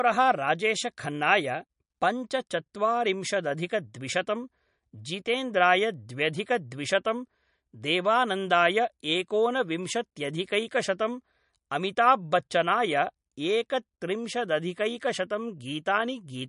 राजेशखन्नाय पञ्चचत्वारिंशदधिकद्विशतं, जीतेन्द्राय द्व्यधिकद्विशतं, देवानन्दाय एकोनविंशत्यधिकैकशतं, अमिताभ्बच्चनाय एकत्रिंशदधिकैकशतं गीतानि